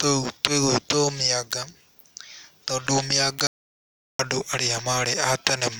tũu tũgũĩtwo mĩanga, tondũ mĩanga andũ arĩa marĩ a tene